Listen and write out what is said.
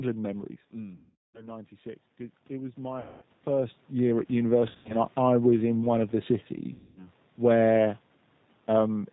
England memories. Mm. '96 because it was my first year at university, and I, I was in one of the cities where um,